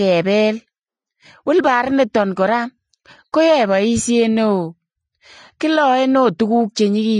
ibakebel ulbariit nitoon kora koyae boisiet ne wooh kilaen agoot tuguuk che